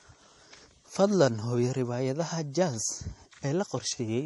fadlan hubi riwaayadaha jazz ee la qorsheeyay